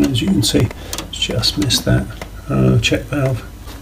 as you can see, it's just missed that uh, check valve.